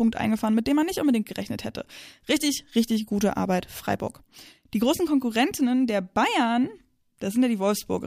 Punkt eingefahren, mit dem man nicht unbedingt gerechnet hätte. Richtig, richtig gute Arbeit, Freiburg. Die großen Konkurrentinnen der Bayern das sind ja die Wolfsburgerinnen.